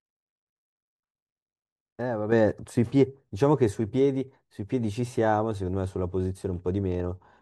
Eh, vabbè, sui piedi, diciamo che sui piedi, sui piedi ci siamo, secondo me sulla posizione un po' di meno,